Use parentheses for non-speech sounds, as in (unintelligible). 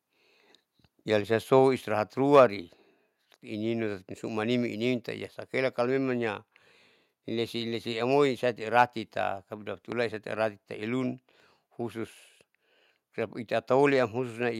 ialisaso istirahat ruali ininu tati usu manimi iasakaela kalo memangnya ilesi lesi amoi sati ratita, (unintelligible) aratite ilun husus siam iataoliam husus